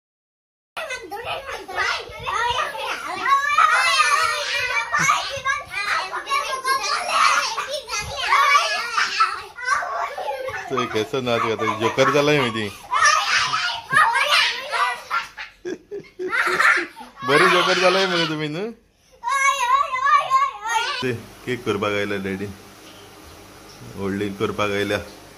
ते खेस नाच घाता जोकर जालाय माहिती बरी जोकर जालाय मगे तुम्ही न्हू ते केक करपाक गायला डॅडीन व्हडली करपाक आयल्या